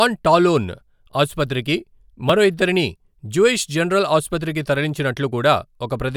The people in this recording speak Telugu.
టాలోన్ ఆసుపత్రికి, మరో ఇద్దరిని జ్యూయిష్ జనరల్ ఆసుపత్రికి తరలించినట్లు కూడా ఒక